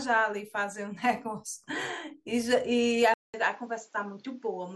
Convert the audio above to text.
já ali fazer um negócio. E, já- e a gente, a conversa está muito boa,